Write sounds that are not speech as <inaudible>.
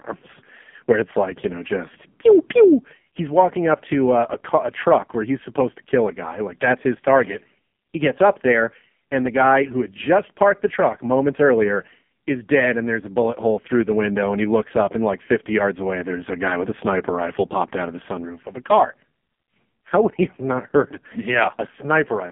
firearms, <laughs> where it's like you know just pew pew. He's walking up to a, uh, a, ca- a truck where he's supposed to kill a guy, like that's his target. He gets up there, and the guy who had just parked the truck moments earlier is dead, and there's a bullet hole through the window. And he looks up, and like 50 yards away, there's a guy with a sniper rifle popped out of the sunroof of a car. How would he have not heard? Yeah, a sniper rifle.